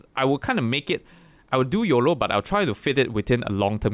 I will kind of make it. I will do YOLO, but I'll try to fit it within a long term